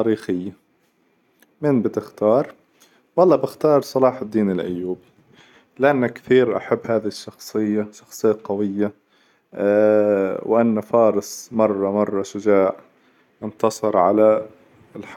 تاريخية، من بتختار؟ والله باختار صلاح الدين الأيوبي، لأنه كثير أحب هذي الشخصية، شخصية قوية، وإنه فارس مرة مرة شجاع، انتصر على الحملة